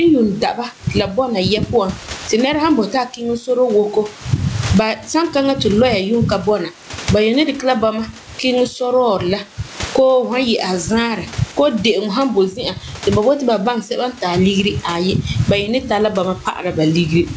yuum da ba ti la bɔna yɛ puan ti nɛra san boti a kiŋɛ sɔrɔwoko saŋa kaŋa ti lɔya ka bɔna kanyuum ni dikɛ la bama kiŋɛ sarɔ la koo hu han ye'eha zaarɛ koo de'eŋɔ han bo zi'an ti ba boti ba baŋɛ sɛba n tari ligeri aayi ba yuum ni tara la bama pa'ala ba ligeri.